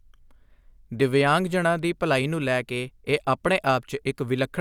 ਦਿੱਵਯਾਂਗਜਨਾਂ ਦੀ ਭਲਾਈ ਨੂੰ ਲੈ ਕੇ ਇਹ ਆਪਣੇ ਆਪ 'ਚ ਇੱਕ ਵਿਲੱਖਣ